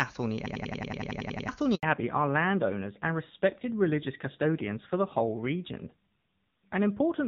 Athelney Athelney Abbey are landowners and respected religious custodians for the whole region. An important